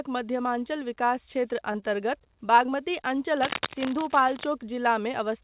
मध्यमाञ्चल विकास क्षेत्र अन्तर्गत बागमती अञ्चलक सिन्धुपाल्चोक जिलाम